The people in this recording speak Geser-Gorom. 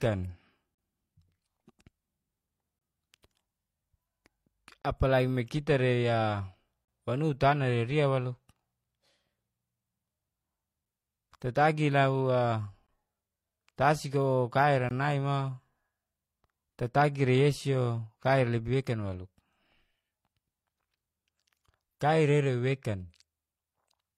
wekan, apalai me kita rei a wanu tana re ria a waluk tatagi lau a tasik a kai ra nai mo, ta tagi rei esi o kai ra lebi wekan a waluk. kaira ira wekan